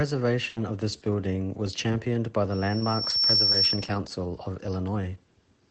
preservation of this building was championed by the Landmarks Preservation Council of Illinois.